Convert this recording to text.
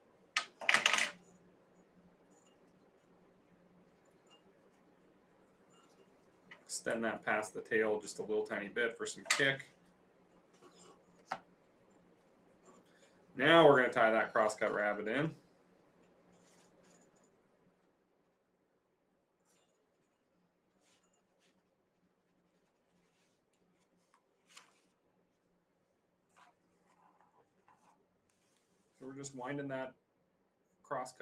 Extend that past the tail just a little tiny bit for some kick. Now we're going to tie that crosscut rabbit in. So we're just winding that crosscut